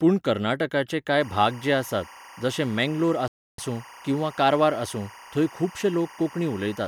पूण कर्नाटकांचे कांय भाग जे आसात, जशे मँगलोर आसूं, किंवा कारवार आसूं, थंय खुबशे लोक कोंकणी उलयतात.